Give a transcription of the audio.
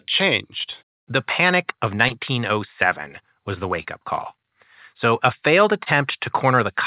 changed? The Panic of 1907 was the wake up call. So, a failed attempt to corner the